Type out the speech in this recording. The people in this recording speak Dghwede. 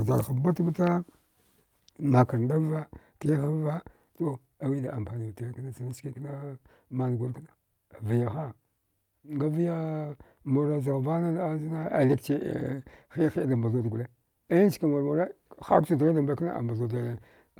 vjarha batbata makarndava kihava to aiwida ampanifte kanachski kna mangur kna vyaha nga vya mur zaghvana nəa ai nikche hiəa hiəada mbalduwud dole inchk murmura həak zuddghida mbakna ambaldowud